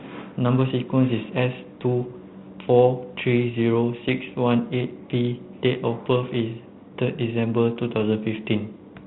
number sequence is S two four three zero six one eight P and date of birth is third December two thousand fifteen